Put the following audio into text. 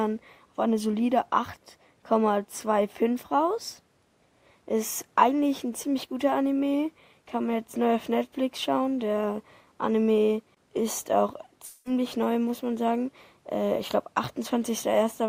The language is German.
dann auf eine solide 8 3,25 raus. Ist eigentlich ein ziemlich guter Anime. Kann man jetzt neu auf Netflix schauen. Der Anime ist auch ziemlich neu, muss man sagen. Äh, ich glaube, 28.01.